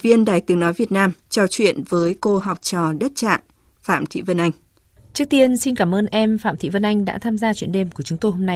viên Đài Tiếng Nói Việt Nam trò chuyện với cô học trò đất trạng Phạm Thị Vân Anh. Trước tiên, xin cảm ơn em Phạm Thị Vân Anh đã tham gia chuyện đêm của chúng tôi hôm nay.